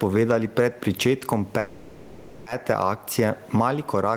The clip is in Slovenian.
povedali pred pričetkom pete akcije Mali koraki